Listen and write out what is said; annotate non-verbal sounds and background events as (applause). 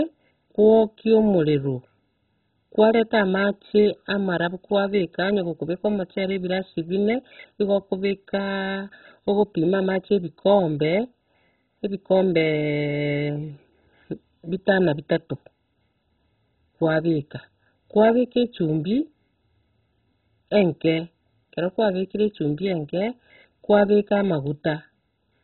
kwaokia omorero, kwareta amache amarabu kwabeka, onya gokobeka omochere ebirasi binee, nigo okobekaa ogopima amache ebikombe, ebikombe (hesitation) bi- bitana bitato kwabeka. Kwabeka echumbi, enke. Ekero kwabekire echumbi enke, kwabeka amaguta,